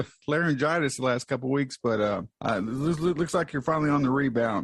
laryngitis the last couple weeks, but uh, uh, looks like you're finally on the rebound.